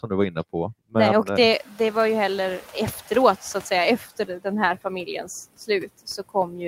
som du var inne på. Men... Nej, och eh, det, det var ju heller efteråt, så att säga, efter den här familjens slut, så kom